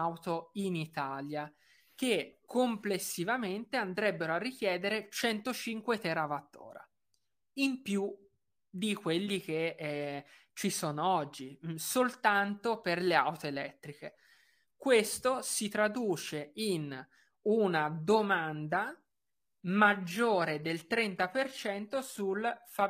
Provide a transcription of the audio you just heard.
auto in Italia, che complessivamente andrebbero a richiedere 105 TWh in più di quelli che eh, ci sono oggi, mm, soltanto per le auto elettriche. Questo si traduce in una domanda maggiore del 30% sul